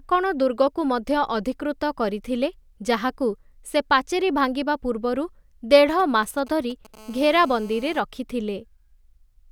ଚାକଣ ଦୁର୍ଗକୁ ମଧ୍ୟ ଅଧିକୃତ କରିଥିଲେ, ଯାହାକୁ ସେ ପାଚେରି ଭାଙ୍ଗିବା ପୂର୍ବରୁ ଦେଢ଼ ମାସ ଧରି ଘେରାବନ୍ଦୀରେ ରଖିଥିଲେ ।